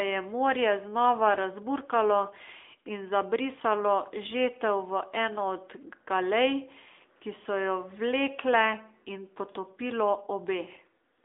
je morje znova razburkalo in zabrisalo Žetev v eno od galej, ki so jo vlekle, in potopilo obe.